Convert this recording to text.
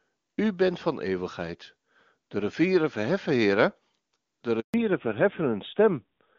U bent van eeuwigheid. De rivieren verheffen, Heere. De rivieren verheffen hun stem.